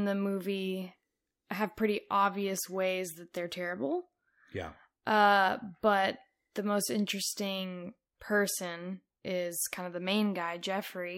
the movie have pretty obvious ways that they're terrible. Yeah. Uh, but the most interesting person is kind of the main guy, Jeffrey,